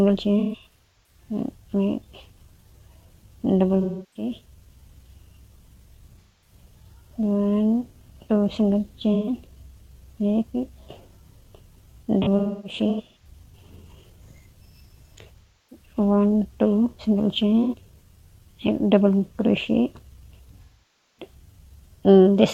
single chain make double one two single chain make double crochet one two single chain double crochet mm, this